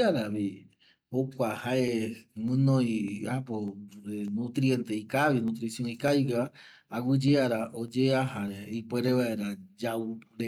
aguƚyearavi jokua jae guƚnoi apo nutriente o nutricion ikavigueva aguƚyeara oyea jare ipuere vaera